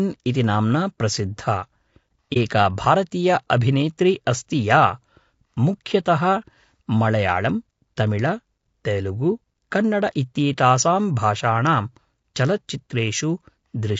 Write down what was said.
इति नाम्ना प्रसिद्धा, एका भारतीया अभिनेत्री अस्ति या मुख्यतः मळयाळम्, तमिळ, तेलुगु, कन्नड इत्येतासां भाषाणां चलच्चित्रेषु